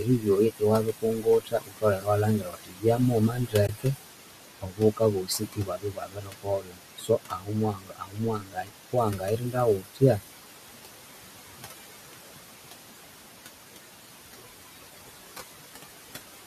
eribyoya iwabikungutha wutholere iwalhangira wuthi byamuma ndeke obuhuka bwosi ibwabya bwabiriholha so ahu muwanga ahumuwanga kuwanga yirinda wuthya um.